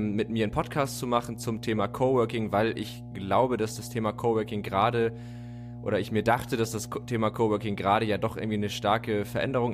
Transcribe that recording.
mit mir einen Podcast zu machen zum Thema Coworking, weil ich glaube, dass das Thema Coworking gerade oder ich mir dachte, dass das Thema Coworking gerade ja doch irgendwie eine starke Veränderung